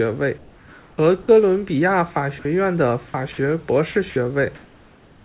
位和哥伦比亚法学院的法学博士学位。